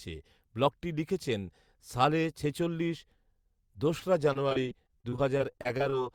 ব্লগটি লিখেছেন সালেহ ছেচল্লিশ, দোসরা জানুয়ারি, দুহাজার